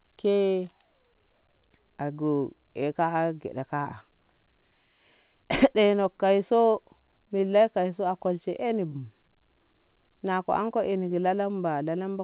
ke ago eka geɗe ka'a heɗeno kai so milla kai so a kolshe ina bu na ko anko ini na lalamba lalamba